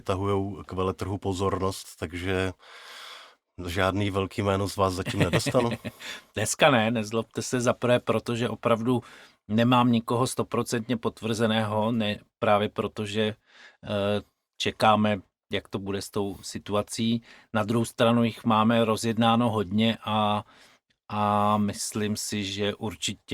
přitahují k veletrhu pozornost, takže žádný velký jméno z vás zatím nedostanu. Dneska ne, nezlobte se zaprvé, protože opravdu nemám nikoho stoprocentně potvrzeného, ne, právě protože e, čekáme, jak to bude s tou situací. Na druhou stranu jich máme rozjednáno hodně a a myslím si, že určitě